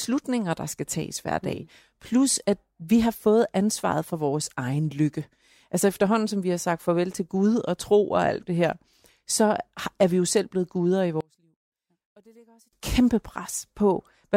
beslutninger, der skal tages hver dag. Mm. Plus at vi har fået ansvaret for vores egen lykke. Altså efterhånden, som vi har sagt farvel til Gud og tro og alt det her, så er vi jo selv blevet guder i vores liv. Og det lægger også et kæmpe pres på, hvad